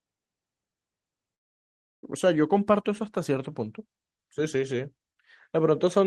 o sea, yo comparto eso hasta cierto punto. Sí, sí, sí. De pronto son